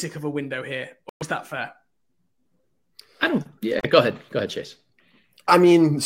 of a window here, or is that fair? I don't. Yeah, go ahead. Go ahead, Chase. I mean,